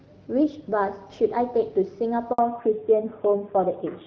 which bus should I take to Singapore Christian Home for The Aged